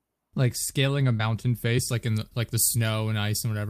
like scaling a mountain face like in the, like the snow and ice and whatever